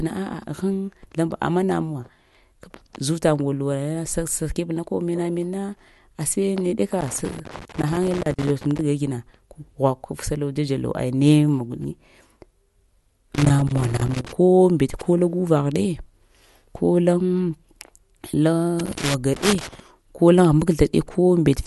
a'a aghŋ laŋ-mbaɗ amma namuwa zuta gol luwaya sa mena mena ashe neɗeka nahaŋe la dzadzodz tund kaya gina ghwək kəf'kəsalo dzalo aya ne mog namuwa-namuwe ko mbete ko la guvagh ɗe, ko laŋ-la wagga ɗe ko laŋ hambak'zlaɗe ko mbet